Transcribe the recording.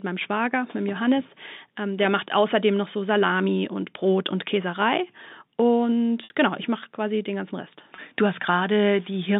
meinem Schwager, mit dem Johannes. Ähm, der macht außerdem noch so Salami und Brot und Käserei. Und genau, ich mache quasi den ganzen Rest. Du hast gerade die